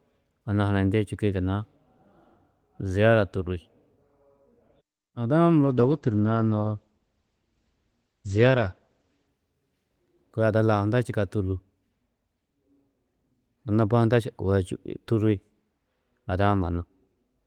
anna hanayindia čîka yê gunna ziara tûrri. Ada-ã muro dogu tûrrunãá noo, ziara kôi ada lau hunda čîka tûrru, anna ba hunda tûrri, ada-ã mannu,